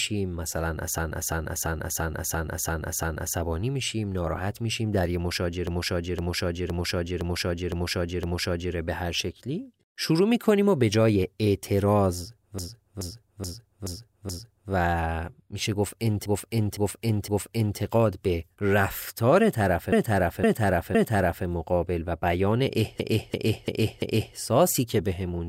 میشیم مثلا عصبانی میشیم ناراحت میشیم در یه مشاجره به هر شکلی شروع میکنیم و به جای اعتراض و میشه گفت انتقاد به رفتار طرف مقابل و بیان احساسی که بهمون